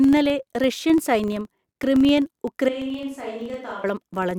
ഇന്നലെ റഷ്യൻ സൈന്യം Crimean Ukrainian സൈനിക താവളം വളഞ്ഞു.